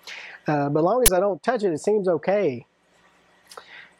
Uh, but long as I don't touch it, it seems okay.